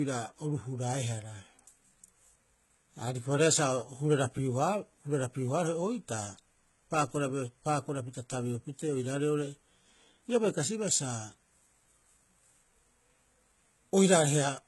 bira oru huraehara, a aripu- hareea sa hurarapiuhaa hurarapiu- haarohe oitaa paakorabira paakorapita tabeo pitee oiraarei oo'ore ia bai kasibaa sa oiraareha